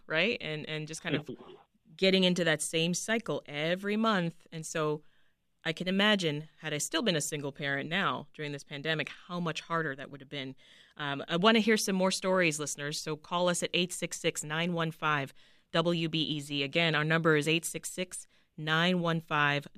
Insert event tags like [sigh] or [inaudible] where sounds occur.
right? And and just kind of [laughs] getting into that same cycle every month. And so I can imagine, had I still been a single parent now during this pandemic, how much harder that would have been. Um, I want to hear some more stories, listeners. So call us at 866 915 WBEZ. Again, our number is 866 866- 915